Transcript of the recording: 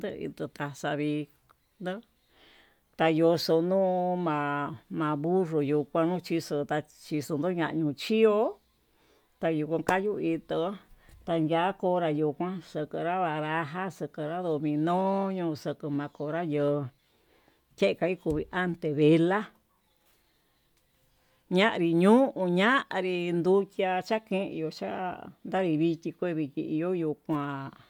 ndo itó taxavii ndo, tayoxo yuu ma'a ma'a burro tutano xhitó chí xunduu ña'a ñuu chió tayuu kun kayuu itó, tayan konra kuu kaxa'a kanra baraja xukorna dominó ñoko xa'a kuu makonra ño'o ñaxukaí anrivinra ñanri ñuu ñanrí nduchia chaken yuu chiá ndaivichi kueivichi yo'o yuu kuan.